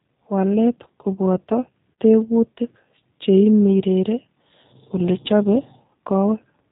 Walet koboto tekutik cheimirere olechobe kowek.